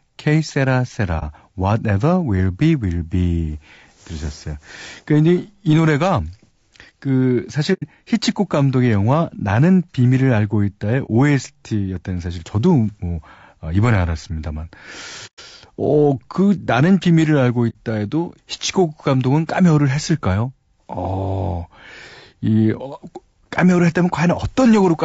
케이 세라 세라 Whatever Will Be Will Be 들으셨어요. 그니까 이제 이 노래가 그 사실 히치콕 감독의 영화 나는 비밀을 알고 있다의 OST였다는 사실 저도 뭐 어, 이번에 알았습니다만 어, 그 나는 비밀을 알고 있다에도 히치콕 감독은 까메오를 했을까요? 어, 이 어, 까메오를 했다면 과연 어떤 역으로